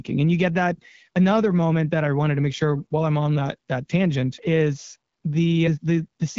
And you get that. Another moment that I wanted to make sure while I'm on that that tangent is the the the scene